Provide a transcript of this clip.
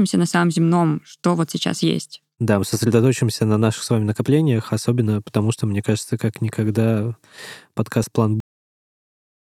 на самом земном, что вот сейчас есть. Да, мы сосредоточимся на наших с вами накоплениях, особенно потому, что, мне кажется, как никогда подкаст «План